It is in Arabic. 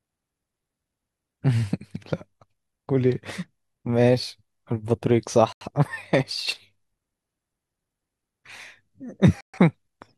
لا قول ايه ماشي البطريق صح ماشي